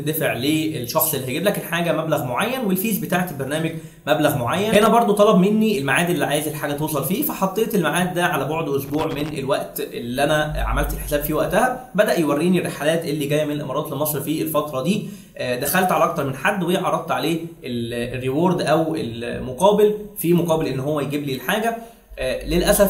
تدفع للشخص اللي هيجيب لك الحاجه مبلغ معين والفيس بتاعت البرنامج مبلغ معين هنا برده طلب مني الميعاد اللي عايز الحاجه توصل فيه فحطيت الميعاد ده على بعد اسبوع من الوقت اللي انا عملت الحساب فيه وقتها بدا يوريني الرحلات اللي جايه من الامارات لمصر في الفتره الفتره دي آه، دخلت على اكتر من حد وعرضت عليه الريورد او المقابل في مقابل ان هو يجيب لي الحاجه آه، للاسف